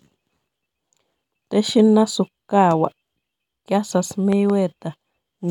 Tenshin Nasukawa: 'Kiasas' Mayweather